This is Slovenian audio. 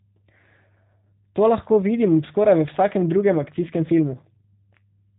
To lahko vidimo skoraj v vsakem drugem akcijskem filmu.